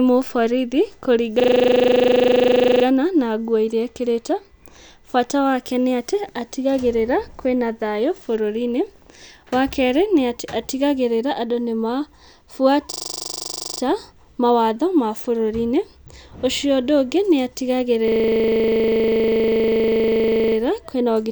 mũborithi kũringana na nguo iria ekĩrĩte, bata wake nĩ atĩ atigagĩrĩra kwĩna thayu bũrũri-inĩ, wakerĩ nĩ atĩ nĩatigagĩrĩra andũ nĩmabuata mawatho ma bũrũri-inĩ, ũcio ũndũ ũngĩ, nĩatigagĩrĩra kwĩna